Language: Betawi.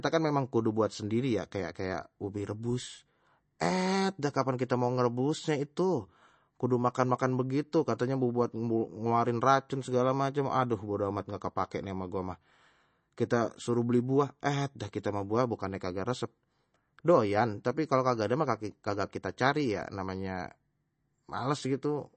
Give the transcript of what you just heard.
kan memang kudu buat sendiri ya kayak kayak ubi rebus et dah kapan kita mau ngerebusnya itu, kudu makan- makan begitu katanya bu buat ngeluarin racun segala macem aduh bodo amat enggak pakai ini mah gua mah, kita suruh beli buah et dah kita ma gua bukannye kagak resep, doyan tapi kalau kagak ada mah kagak kita cari ya namanya males sih itu,